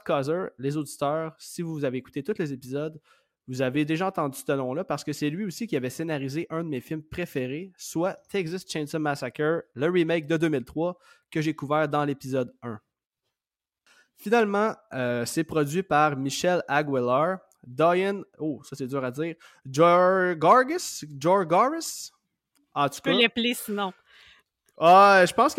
Causer, les auditeurs, si vous avez écouté tous les épisodes, vous avez déjà entendu ce nom-là parce que c'est lui aussi qui avait scénarisé un de mes films préférés, soit Texas Chainsaw Massacre, le remake de 2003 que j'ai couvert dans l'épisode 1. Finalement, euh, c'est produit par Michel Aguilar, Diane, oh, ça c'est dur à dire, Jorgaris, Jorgaris, ah, tu peux l'appeler sinon. Ah, je pense que